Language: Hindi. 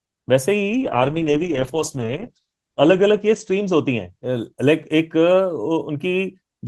वैसे ही आर्मी नेवी एयरफोर्स में अलग अलग ये स्ट्रीम्स होती हैं लाइक एक अ, उ- उनकी